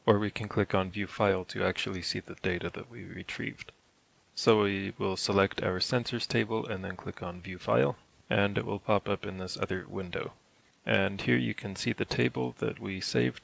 or we can click on View File to actually see the data that we retrieved. So we will select our sensors table and then click on View File, and it will pop up in this other window. And here you can see the table that we saved,